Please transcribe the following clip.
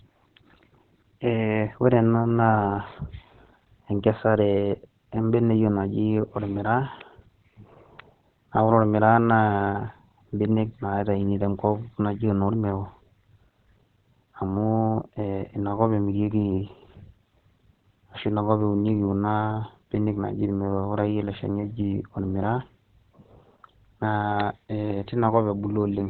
ee ore ena naa enkesare ebeneyio naji olmiraa, naa ore olmiraa naa benek naitayunu tenkop, naji enoolmero. amu ina kop emirieki ashu inakop eunieki kuna benek naji. ore akeyie eke shani oji olmiraa, naa teina kop ebulu, oleng.